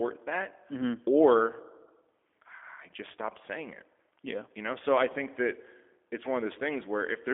that mm-hmm. or I just stopped saying it. Yeah. You know, so I think that it's one of those things where if